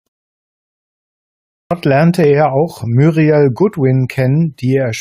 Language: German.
Dort lernte er auch Muriel Goodwin kennen, die er